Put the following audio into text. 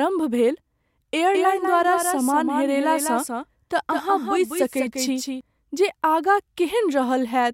आरम्भ भेल एयरलाइन द्वारा समान हेरयलासँ तँ अहाँ बूझि सकैत छी जे आगाँ केहन रहल होयत।